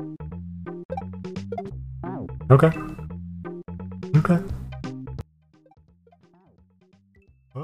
Okay. Okay